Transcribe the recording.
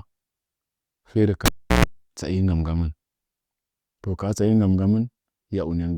ferə ka tsai nggain nggaimən, to kahaa tsai nggam nggamən hiya unyan